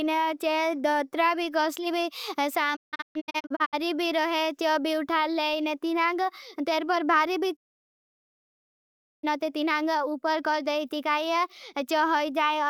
चेल दत्रा भी कसली भी सामान भारी भी रहे। चो भी उठाल लेईन तीन आंग तेर पर भारी भी अते तीन आंग उपर कर देई चीकाई चो होई जाए।